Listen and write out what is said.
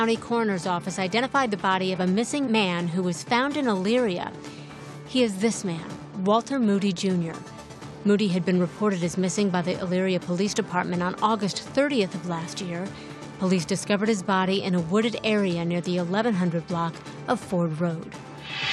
Coroner's Office identified the body of a missing man who was found in Elyria. He is this man, Walter Moody Jr. Moody had been reported as missing by the Elyria Police Department on August 30th of last year. Police discovered his body in a wooded area near the 1100 block of Ford Road.